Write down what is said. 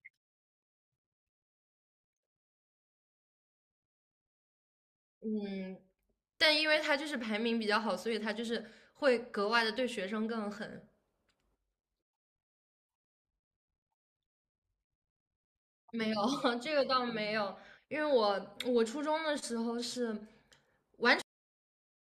嗯，但因为他就是排名比较好，所以他就是会格外的对学生更狠。没有，这个倒没有，因为我我初中的时候是。完